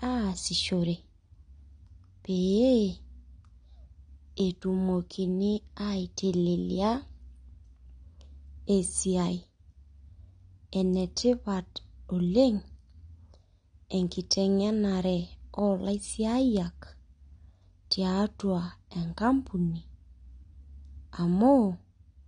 aasishore petumokini aitelelia esiai enetipat oleng enkitengenare olaisiayiak tiatua enkampuni amu